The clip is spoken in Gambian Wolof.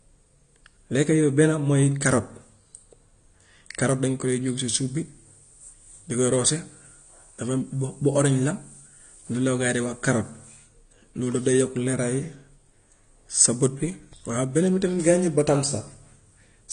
Lekk yooyu benna bi mooy karoot. Karoot dañu koy jiw ci suuf bi di koy roose dafa bu bu orange la, loolu la gaa yi di wax karoot, loolu daf dee yokk leeraay sa bët bi. Waaw beneen bi tamit gaa yi ni batansa